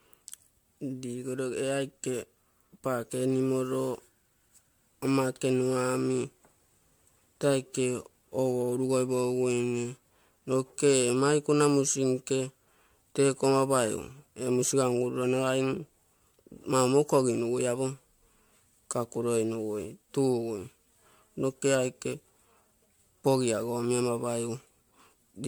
Ligoroge ee aike paake enimoro ama ekenua-omi tee aike ou-ourugoipogiguine noke ee maikuna musinke teko ama paigu. Ee musiga ngururo nagai maumoro koginugui apo, kakuroi-nugui, tugui. Noke ee aike pogiago omi ama paigu